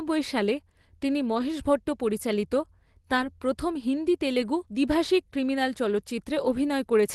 সালে, তিনি মহেশ ভট্ট পরিচালিত তাঁর প্রথম হিন্দি তেলুগু দ্বিভাষিক ক্রিমিনাল চলচ্চিত্রতে অভিনয়